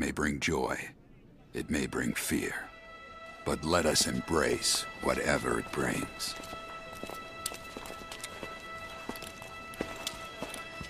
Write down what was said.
may bring joy, it may bring fear, but let us embrace whatever it brings.